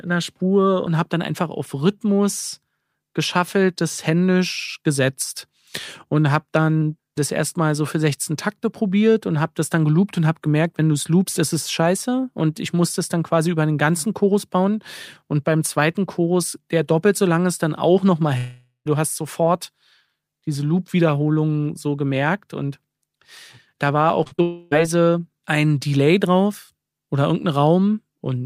in der Spur und habe dann einfach auf Rhythmus geschaffelt, das händisch gesetzt und habe dann das erstmal so für 16 Takte probiert und habe das dann geloopt und habe gemerkt, wenn du es loopst, ist es scheiße und ich musste es dann quasi über den ganzen Chorus bauen und beim zweiten Chorus, der doppelt so lang ist, dann auch nochmal du hast sofort diese Loop-Wiederholungen so gemerkt und da war auch dummerweise ein Delay drauf oder irgendein Raum. Und